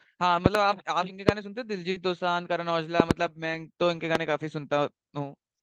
हाँ मतलब आप आप इनके गाने सुनते हो दिलजीत दोसांझ करण औजला मतलब मैं तो इनके गाने काफी सुनता हूँ